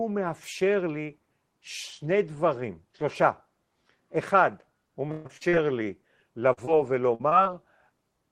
מאפשר לי שני דברים, שלושה. אחד, הוא מאפשר לי לבוא ולומר,